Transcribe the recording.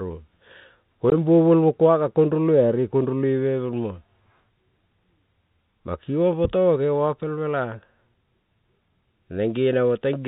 koin ko rang konroloi re konpoloi bel mo mang kinon poto mo ke mo pel mela nen genemo teng